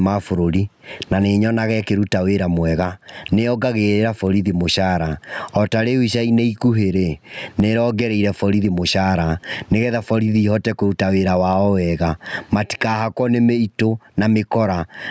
ma bũrũri na nĩ nyonaga ĩkĩruta wĩra mwega, nĩyongagĩrĩra borithi mũcara ota rĩu icainĩ ikuhĩ rĩ nĩ ĩrongereire borithi mũcara nĩgetha borithi ihote kũruta wĩra wao wega matikahakwo nĩ mĩitũ na mĩkora